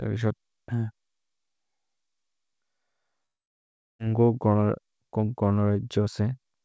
तबि सोत् कोन्गो कोनो रज्जो असे,